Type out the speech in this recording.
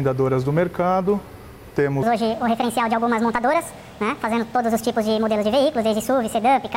blindadoras do mercado. Temos hoje o referencial de algumas montadoras, né? fazendo todos os tipos de modelos de veículos, desde SUV, sedã,